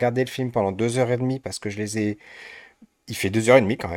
le film pendant deux heures et demie parce que je les ai... Il fait deux heures et demie quand même